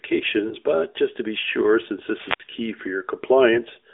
certifications, but just to be sure, since key for your compliance,